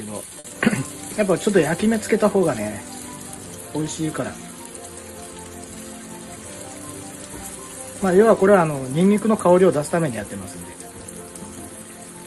どやっぱちょっと焼き目つけた方がね美味しいからまあ要はこれはあのニンニクの香りを出すためにやってますんで